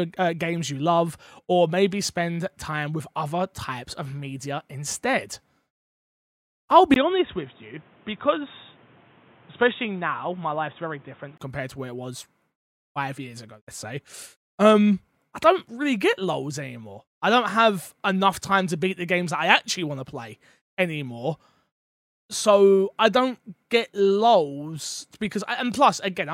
uh, games you love, or maybe spend time with other types of media instead? I'll be honest with you, because especially now, my life's very different compared to where it was five years ago, let's say, um, I don't really get lols anymore. I don't have enough time to beat the games that I actually want to play anymore. So I don't get lols because, I, and plus, again,